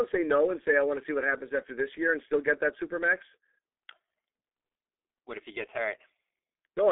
say no and say, I want to see what happens after this year and still get that Supermax? What if he gets hurt? No,